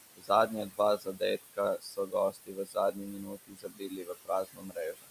Zadnja dva zadetka so gosti v zadnji minuti zabili v prazno mrežo.